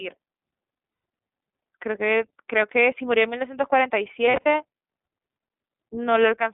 vivir. Creo que, creo que si murió en 1947 no lo alcanzó